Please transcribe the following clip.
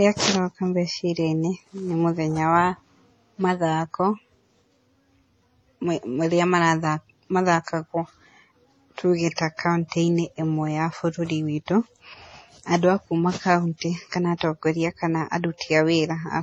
kĩroka meciria-inĩ nĩ mũthenya wa mathako, marĩa mara mathakagwo tuuge ta kauntĩ-inĩ ĩmwe ya bũrũri witũ, andũ a kuuma kauntĩ kana atongoria, kana aruti a wĩra